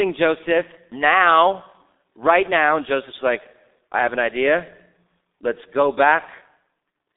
Joseph, now, right now. And Joseph's like, I have an idea. Let's go back